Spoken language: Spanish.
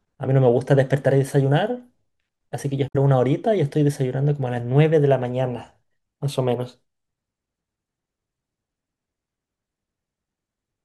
a mí no me gusta despertar y desayunar. Así que yo espero una horita y estoy desayunando como a las 9 de la mañana, más o menos.